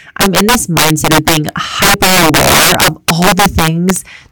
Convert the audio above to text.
I'm in this mindset of being hyper aware of all the things